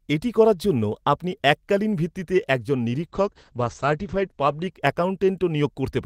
এটি করার জন্য আপনি এককালীন ভিত্তিতে একজন নিরীক্ষক বা সার্টিফাইড পাবলিক অ্যাকাউন্ট্যান্টও নিয়োগ করতে